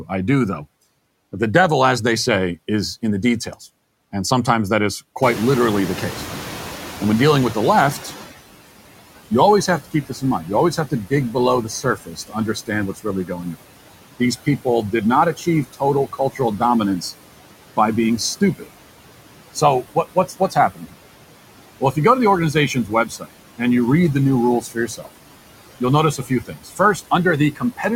I do, though. The devil, as they say, is in the details. And sometimes that is quite literally the case. And when dealing with the left, you always have to keep this in mind. You always have to dig below the surface to understand what's really going on. These people did not achieve total cultural dominance by being stupid. So, what, what's, what's happening here? Well, if you go to the organization's website and you read the new rules for yourself, you'll notice a few things. First, under the competitive